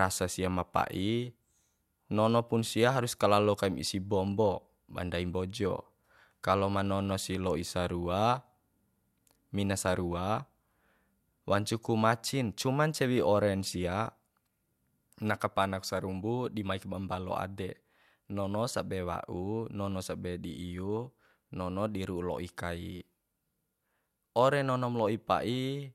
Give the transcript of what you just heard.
barasa sia ma pa'i nono pun sia harus kalalo kaim isi bombo ba ndai mbojo kalo ma nono sih lo'i sarua mina sarua wancu ku macin cuman ncewi oren sia na kapanak sarumbu di mai kaib mbalo ade nono ra be wa'u nono sabe di iu nono di ru'u lo'i kai ore nonom lo'i pa'i